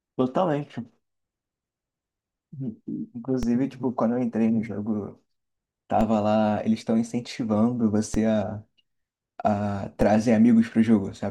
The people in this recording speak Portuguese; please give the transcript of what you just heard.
Totalmente. Inclusive, tipo, quando eu entrei no jogo, tava lá, eles estão incentivando você a, a trazer amigos pro jogo, sabe?